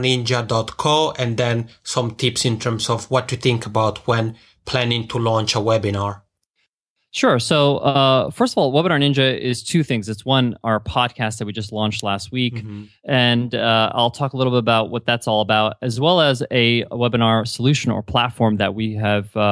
webinarninja.co and then some tips in terms of what to think about when planning to launch a webinar? Sure. So, uh, first of all, Webinar Ninja is two things. It's one, our podcast that we just launched last week, mm-hmm. and uh, I'll talk a little bit about what that's all about, as well as a, webinar solution or platform that we have uh,